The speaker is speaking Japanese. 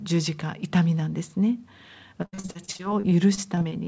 十字架痛みなんですね。私たちを許すため